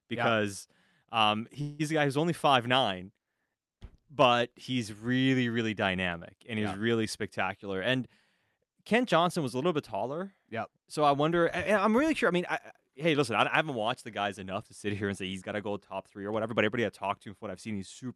because yeah. um, he's a guy who's only five nine, but he's really, really dynamic and he's yeah. really spectacular. And Kent Johnson was a little bit taller. yeah. So I wonder, and I'm really sure. I mean, I, hey, listen, I, I, haven't watched the guys enough to sit here and say he's got to go top three or whatever, but everybody I talked to, from what I've seen, he's super